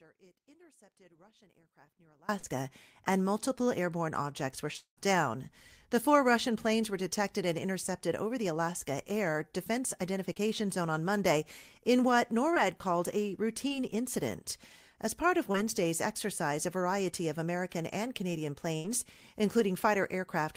Alaska and multiple airborne objects were shot down. The four Russian planes were detected and intercepted over the Alaska Air Defense Identification Zone on Monday in what NORAD called a routine incident. As part of Wednesday's exercise, a variety of American and Canadian planes, including fighter aircraft,